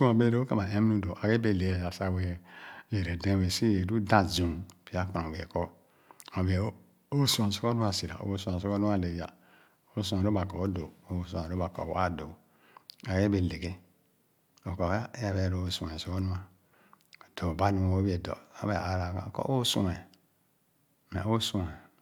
sua bēē lō kēn ba ɛm nu dō abé bēē le aya sah bèè yeeré dɛɛn bēē si éé sah da ziing pya khana bēē kɔ nyorbee c’sua sɔgɔ nua asira, o’sua sɔgɔ nu ale ya, o’sua nu ba kɔ o’dōō, o’sua lō ba kɔ waa dōō. O a’be bēē léghe. O’ kɔ e’a, é bēē alō oo’sua sɔgɔ nu’a, o’dɔ ba nu oo’bēē dɔ, sor ba e’ āāra ama, o’kɔ oo’sua, meh oo’sua.